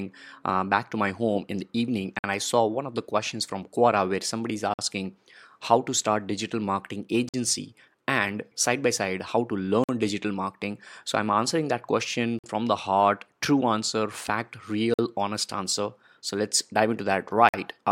uh, back to my home in the evening. And I saw one of the questions from Quora where somebody's asking, how to start digital marketing agency and side by side how to learn digital marketing so i'm answering that question from the heart true answer fact real honest answer so let's dive into that right